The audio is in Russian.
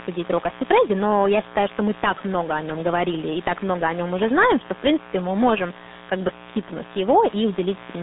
обсудить Рока Сифрези, но я считаю, что мы так много о нем говорили и так много о нем уже знаем, что, в принципе, мы можем как бы скипнуть его и уделить